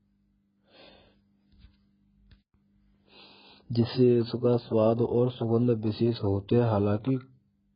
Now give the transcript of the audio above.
Jise subah svaad aur sugandh vishesh hote hain. Halaki